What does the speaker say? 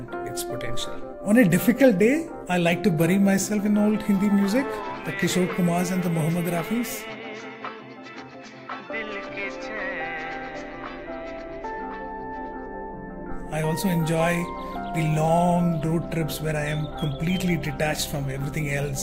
its potential. On a difficult day, I like to bury myself in old Hindi music, the Kishore Kumars and the Muhammad Rafis. I also enjoy the long road trips where I am completely detached from everything else